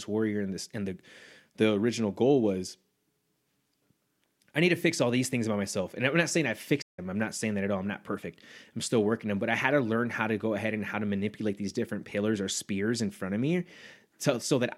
warrior and this and the the original goal was I need to fix all these things by myself. And I'm not saying I fixed them. I'm not saying that at all. I'm not perfect. I'm still working them, but I had to learn how to go ahead and how to manipulate these different pillars or spears in front of me so so that